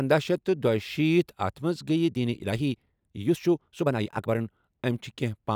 پَنداہ شیٚتھ تہٕ دُشيٖتھ اَتھ منٛز گیہِ دیٖنہِ الٰہی یُس چھُ سُہ بَنایہِ اَکبرن أمۍ چھِ کیٚنٛہہ